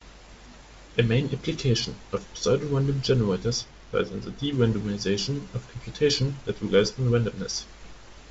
A main application of pseudorandom generators lies in the de-randomization of computation that relies on randomness.